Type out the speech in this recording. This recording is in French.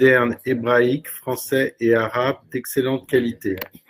moderne, hébraïque, français et arabe d’excellente qualité.